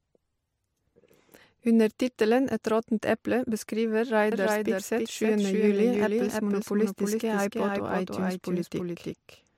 Under tittelen «Et råttent eple» beskriver Reidar Spigseth 7. juli Apples monopolistiske iPod- og iTunes-politikk.